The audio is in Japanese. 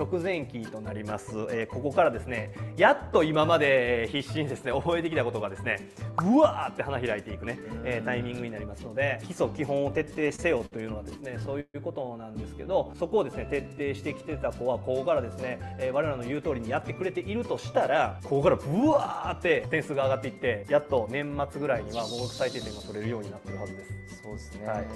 直前期となります、えー、ここからですねやっと今まで必死にですね覚えてきたことがですねうわーって花開いていくね、えー、タイミングになりますので基礎基本を徹底せよというのはですねそういうことなんですけどそこをですね徹底してきてた子はここからですね、えー、我らの言う通りにやってくれているとしたらここからぶわーって点数が上がっていってやっと年末ぐらいには合格最低点が取れるようになってるはずですそうですね、はい、